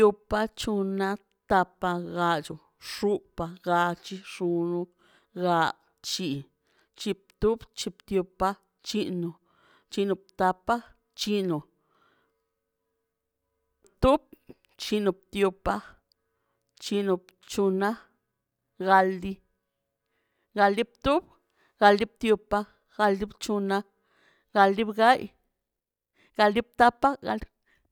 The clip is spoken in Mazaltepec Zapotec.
tiopa c̱honaꞌ tapaꞌ gayo xopa gach xono ga chi chi top chip tiopa chino chino tapa chino top chino tiopa chino bchona chino tapa galdi galdi top galdi tiopa galdi bchonaꞌ galdi bgay galdi btapaꞌ